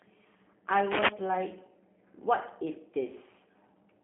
I was like what is this